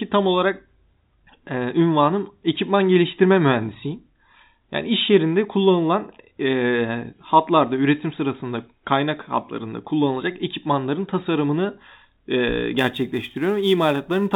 tam olarak e, ünvanım ekipman geliştirme mühendisiyim. Yani iş yerinde kullanılan e, hatlarda üretim sırasında kaynak hatlarında kullanılacak ekipmanların tasarımını e, gerçekleştiriyorum. İmalatlarını